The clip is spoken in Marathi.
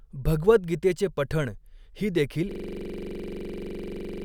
भगवद्गीतेचे पठण ही देखील